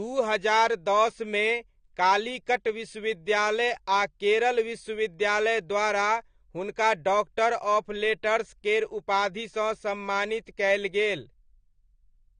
दू हजार दसमे कालीकट विश्वविद्यालय आ केरल विश्वविद्यालय द्वारा हुनका डॉक्टर ऑफ़ लेटर्स केर उपाधिसँ सम्मानित कयल गेल।